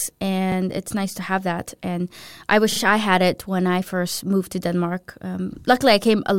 and it's nice to have that. And I wish I had it when I first moved to Denmark. Um, luckily, I came